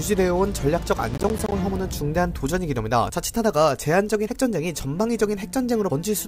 유지되어온 전략적 안정성을 허무는 중대한 도전이기도 합니다. 자칫하다가 제한적인 핵전쟁이 전방위적인 핵전쟁으로 번질 수도